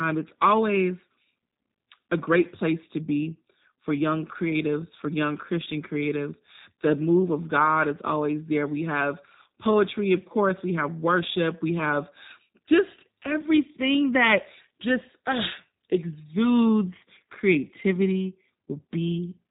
time. It's always a great place to be for young creatives, for young Christian creatives. The move of God is always there. We have poetry, of course, we have worship, we have just everything that just uh, exudes creativity will be